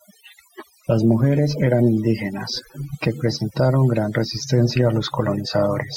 Las mujeres eran indígenas, que presentaron gran resistencia a los colonizadores.